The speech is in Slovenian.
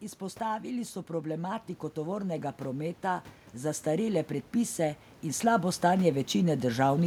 Izpostavili so problematiko tovornega prometa, zastarele predpise in slabo stanje večine državnih